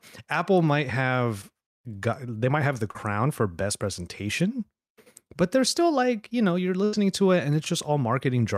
Apple might have got they might have the crown for best presentation, but they're still like you know you're listening to it and it's just all marketing